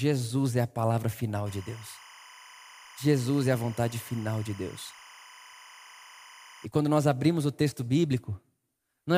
Jesus é a palavra final de Deus. Jesus é a vontade final de Deus. E quando nós abrimos o texto bíblico, não é